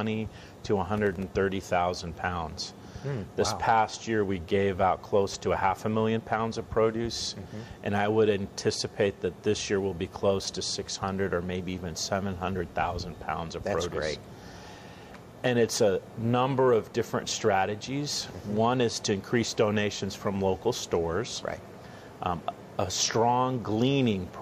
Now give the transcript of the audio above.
to 130,000 pounds. Mm, this wow. past year, we gave out close to a half a million pounds of produce, mm-hmm. and I would anticipate that this year will be close to 600 or maybe even 700,000 pounds of That's produce. That's great and it's a number of different strategies. Mm-hmm. One is to increase donations from local stores. Right. Um, a strong gleaning